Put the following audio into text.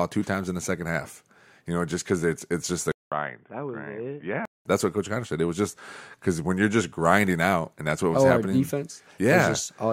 two times in the second half. You know, just because it's it's just a grind. That was grind. it. Yeah, that's what Coach Connor said. It was just because when you're just grinding out, and that's what was oh, happening. defense. Yeah. Just, oh